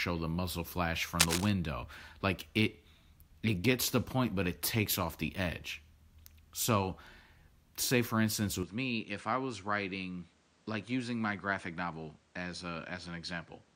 show the muzzle flash from the window like it it gets the point but it takes off the edge so say for instance with me if i was writing like using my graphic novel as a as an example